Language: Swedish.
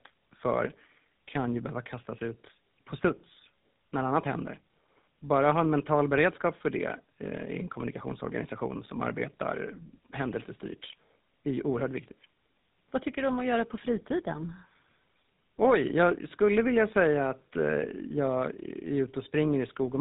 för kan ju behöva kastas ut på studs när annat händer bara ha en mental beredskap för det eh, i en kommunikationsorganisation som arbetar händelsestyrt är ju oerhört viktigt. Vad tycker du om att göra på fritiden? Oj, jag skulle vilja säga att eh, jag är ute och springer i skog och